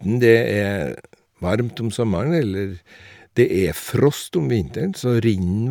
det er varmt om sommeren eller det er frost om vinteren, så renner